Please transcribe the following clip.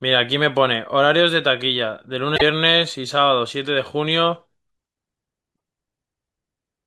Mira, aquí me pone horarios de taquilla, de lunes viernes y sábado 7 de junio,